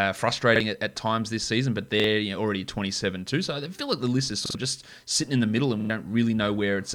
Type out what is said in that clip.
frustrating at, at, times this season, but they're you know, already 27 too. So I feel like the list is sort of just sitting in the middle, and we don't really know where it's